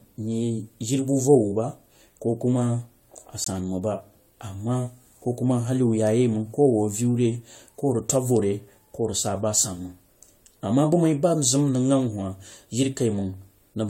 bai ko kuma asan mang ba ama ko kuma hali wuh yah yeh mang ba ko a wuh avew re ko a rig sah bah asanmang, ama bu mang ba nzam nrig yangha hah jirikaimang